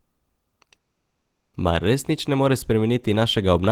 Mar res nič ne more spremeniti našega